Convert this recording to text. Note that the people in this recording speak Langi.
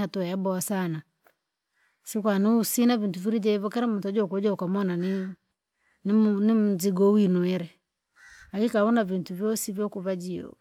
atuwe yabowa sana. Siku anu usina vintu vilije vokera muntu jokujoka kamwana ni? Nim- nimzigo uinuele, aikanoana vintu vyosi vyokuvajio,